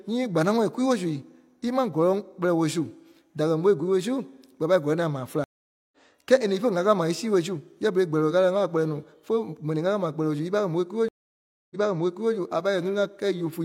nyii kpanaŋɔɔ kwii-wóo su í maŋ kɔ́lɔŋ Kpɛlɛɛ woo su, da kɛ́ mò kwii-woo su ɓa pai kɔ́lɔŋɔɔ a maa fɛla. Kɛ́ɛ a ní ífe ŋa kaa ma í sii-woo su, nyɛɛ berei Kpɛlɛɛ woo káa la ŋa a Kpɛlɛɛ nuu fe mɛni ŋa kɛ́ ma Kpɛlɛɛ woo í pa kɛ̀ mò kwii-woo su, a pai gili-ŋai kɛ̀